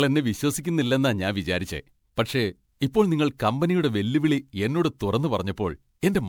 എന്നെ വിശ്വസിക്കുന്നില്ലെന്നാ ഞാൻ വിചാരിച്ചെ, പക്ഷേ ഇപ്പോൾ നിങ്ങൾ കമ്പനിയുടെ വെല്ലുവിളി എന്നോട് തുറന്നു പറഞ്ഞപ്പോൾ എന്റെ